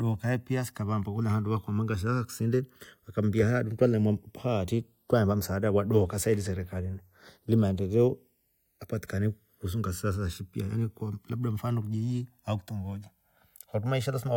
dooka piya sikava mboha ungakolya vakomaa ngasi silya sa ksinde sika mbiya haatru twalemwa mpaka haatri twahemba msaada wa dooka saidi serikalini ili maendeleo yapatikane. kusu ngasi silya sa shi pia labda mfano kijiji au kitongoji. Ukamesha lasima